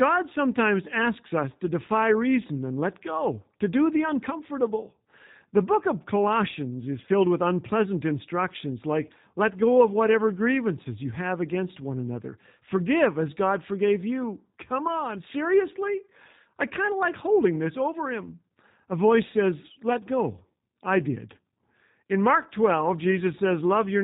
God sometimes asks us to defy reason and let go, to do the uncomfortable. The book of Colossians is filled with unpleasant instructions like let go of whatever grievances you have against one another, forgive as God forgave you. Come on, seriously? I kind of like holding this over him. A voice says, let go. I did. In Mark 12, Jesus says, Love your